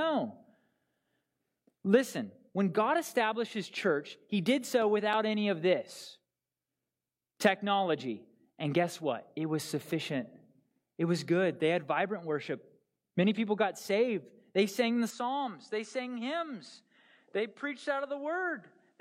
No. Listen, when God established his church, he did so without any of this technology. And guess what? It was sufficient. It was good. They had vibrant worship. Many people got saved. They sang the Psalms, they sang hymns, they preached out of the word.